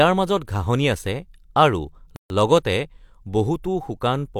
ইয়াৰ মাজত ঘাঁহনি আছে আৰু লগতে বহুতো শুকান